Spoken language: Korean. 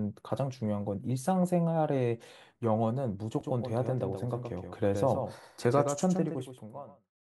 가장 중요한 건 일상생활의 영어는 무조건 돼야 된다고 생각해요. 그래서 제가 추천드리고 싶은 건,